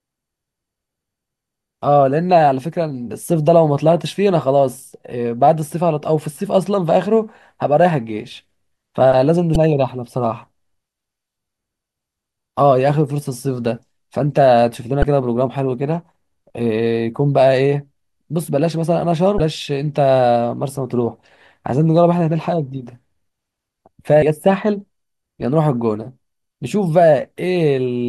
اه لان على فكره الصيف ده لو ما طلعتش فيه انا خلاص اه بعد الصيف على طول- او في الصيف اصلا في اخره هبقى رايح الجيش فلازم نشوف لنا اي رحله بصراحه اه يا اخر فرصه الصيف ده فانت تشوف لنا كده بروجرام حلو كده اه يكون بقى ايه بص بلاش مثلا انا شرم بلاش انت مرسى مطروح عايزين نجرب احنا هناك حاجه جديده فيا يا الساحل يا نروح الجونة نشوف بقى ايه